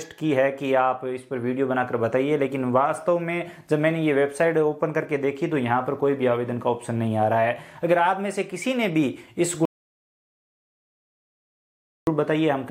की है कि आप इस पर वीडियो बनाकर बताइए लेकिन वास्तव में जब मैंने ये वेबसाइट ओपन करके देखी तो यहाँ पर कोई भी आवेदन का ऑप्शन नहीं आ रहा है अगर आप में से किसी ने भी इस स्कूटी ज़रूर बताइए हम